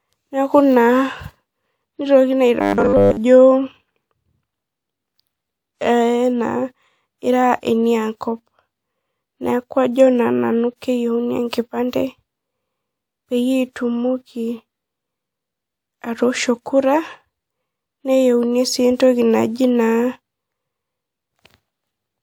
neaku naa nitoki na aitodolu ajo ira eniakop neaku kajo nanu keyieuni enkipande peyie itumoki atoosho kura neyieuni si entoki naji